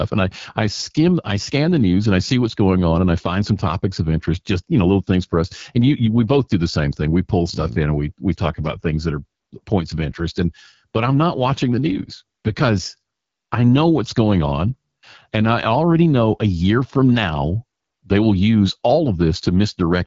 and I, I skim, I scan the news and I see what's going on and I find some topics of interest, just, you know, little things for us. And you, you we both do the same thing. We pull stuff mm-hmm. in and we, we talk about things that are points of interest. And, but I'm not watching the news because I know what's going on. And I already know a year from now, they will use all of this to misdirect